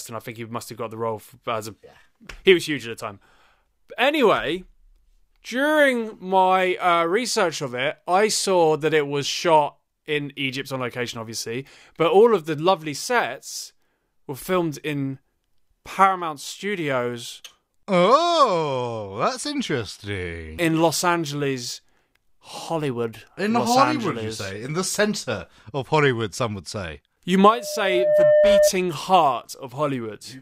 Heston, I think he must have got the role for, as a. Yeah. He was huge at the time. But anyway, during my uh, research of it, I saw that it was shot in Egypt on location, obviously, but all of the lovely sets were filmed in Paramount Studios. Oh, that's interesting. In Los Angeles, Hollywood. In Los Hollywood, Angeles. you say? In the centre of Hollywood, some would say. You might say the beating heart of Hollywood. You,